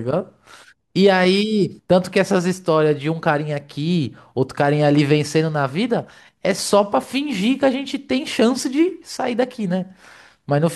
ligado? E aí, tanto que essas histórias de um carinha aqui, outro carinha ali vencendo na vida, é só pra fingir que a gente tem chance de sair daqui, né? Mas no